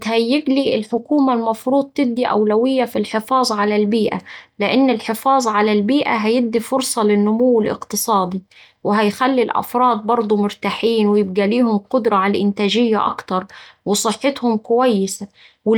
متهيقلي الحكومة المفروض تدي أولوية في الحفاظ على البيئة لأن الحفاظ على البيئة هيدي فرصة للنمو الاقتصادي وهيخلي الأفراد برده مرتاحين ويبقا ليهم قدرة على الإنتاجية أكتر وصحتهم كويسة